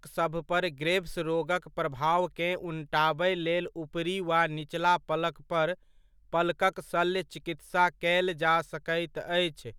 पलकसभ पर ग्रेभ्स रोगक प्रभावकेँ उनटाबय लेल ऊपरी वा निचला पलक पर पलकक शल्य चिकित्सा कयल जा सकैत अछि।